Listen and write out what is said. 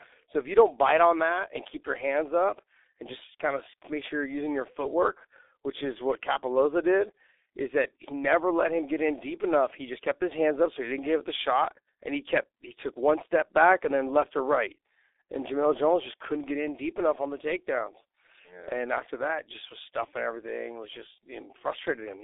So if you don't bite on that and keep your hands up and just kind of make sure you're using your footwork, which is what Capoloza did, is that he never let him get in deep enough. He just kept his hands up so he didn't give it the shot and he kept he took one step back and then left or right, and Jamel Jones just couldn't get in deep enough on the takedowns. Yeah. And after that, just was stuffing everything. It was just it frustrated him.